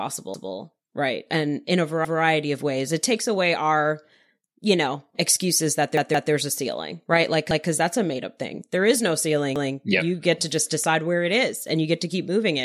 possible, right? And in a variety of ways, it takes away our you know, excuses that there's a ceiling, right? Like, cause that's a made up thing. There is no ceiling. Yep. You get to just decide where it is and you get to keep moving